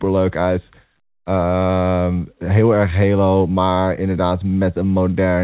leuk uit. Ehm, heel erg Halo, maar inderdaad met een modern